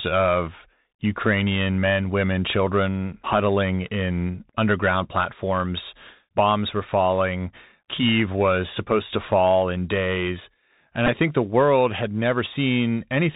of Ukrainian men, women, children huddling in underground platforms. Bombs were falling. Kiev was supposed to fall in days. And I think the world had never seen anything